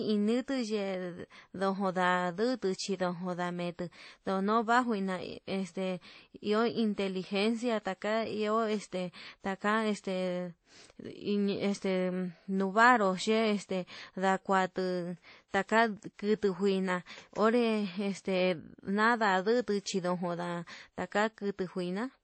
inutu ye'e, ndojon nda ndutu chinuko ndametu ndono bajui nda este iho inteligencia taka iho este, taka este iñi este nduvanru ye'e este ndakuatu ndaka kutu njuina onre este nanda ndutuu chí, ndo jonra ndakua kutu njuina.